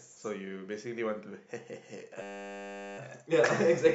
so you basically did want to